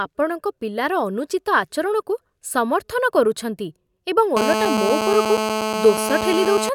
ଆପଣଙ୍କ ପିଲାର ଅନୁଚିତ ଆଚରଣକୁ ସମର୍ଥନ କରୁଛନ୍ତି, ଏବଂ ଓଲଟା ମୋ ଉପରକୁ ଦୋଷ ଠେଲିଦେଉଛନ୍ତି!